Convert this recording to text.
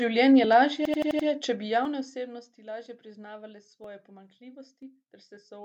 življenje lažje, če bi javne osebnosti lažje priznavale svoje pomanjkljivosti ter se